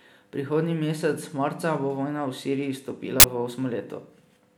Prihodnji mesec, marca, bo vojna v Siriji vstopila v osmo leto.